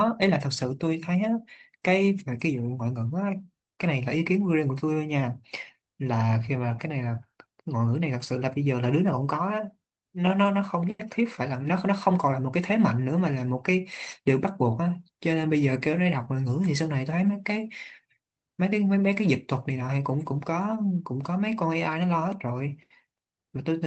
ấy là thật sự tôi thấy á cái về cái vụ ngoại ngữ á cái này là ý kiến riêng của tôi nha là khi mà cái này là ngôn ngữ này thật sự là bây giờ là đứa nào cũng có á. nó nó nó không nhất thiết phải là nó nó không còn là một cái thế mạnh nữa mà là một cái điều bắt buộc á cho nên bây giờ kêu nó đọc ngoại ngữ thì sau này tôi thấy mấy cái mấy cái mấy, mấy cái dịch thuật này nọ thì cũng cũng có cũng có mấy con AI nó lo hết rồi mà tôi